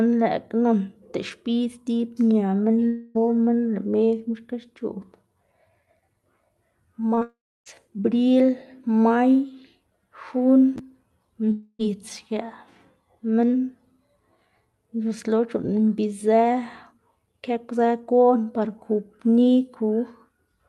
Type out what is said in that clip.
minn lëꞌkga noꞌnda xbidz idib ña minn minn lëꞌ me xka xc̲h̲oꞌb, mars, bril, may, jun, mbidz xkëꞌ minn c̲h̲uslo c̲h̲uꞌnn mbizë këzë gon par ku pni ku,